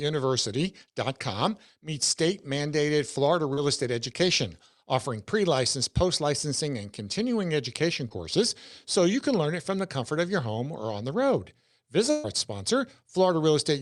University.com, meets state mandated Florida real estate education, offering pre license, post licensing, and continuing education courses so you can learn it from the comfort of your home or on the road. Visit our sponsor, Florida Real Estate